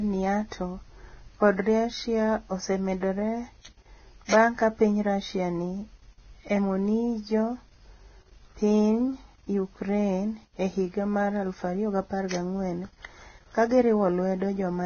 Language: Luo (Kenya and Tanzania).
niATO kod Russia osemedore banig ' ka piniy Russia ni e omonijo piniy Ukraini e e higa mar 2014 ka giriwo lwedo joma